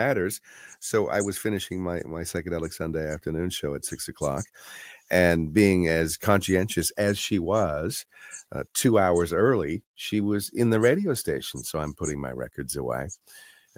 matters. So I was finishing my, my psychedelic Sunday afternoon show at six o'clock and being as conscientious as she was uh, two hours early, she was in the radio station. So I'm putting my records away